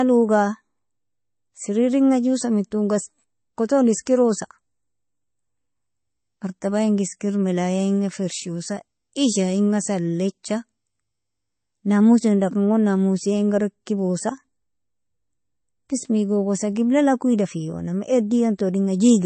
Naluwga sriringa saminton gaskoton skirosa, martabaniga skir milayainga fershosa, ishainga salletja, namos indakan namosiainga rikibosa, bismi gogosa giblalak wida fiyonami ediun todinga djigida.